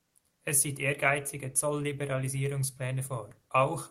Es sieht ehrgeizige Zollliberalisierungspläne vor, auch